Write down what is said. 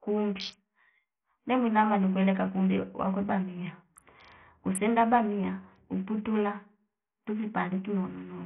kumbi nemwinama ni kuelekea kundio wakwepa mia kusenda bamia uputula utu vipande tunono nomo